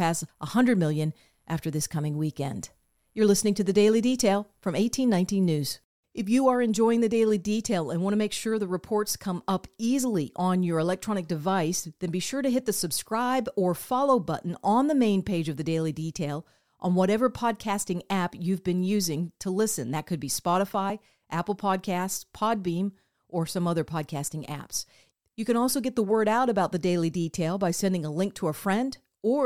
surpass $100 million after this coming weekend. You're listening to the Daily Detail from 1819 News. If you are enjoying the Daily Detail and want to make sure the reports come up easily on your electronic device, then be sure to hit the subscribe or follow button on the main page of the Daily Detail on whatever podcasting app you've been using to listen. That could be Spotify, Apple Podcasts, Podbean, or some other podcasting apps. You can also get the word out about the Daily Detail by sending a link to a friend or